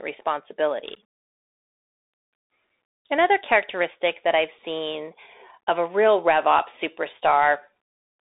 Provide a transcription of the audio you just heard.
responsibility. Another characteristic that I've seen of a real RevOps superstar,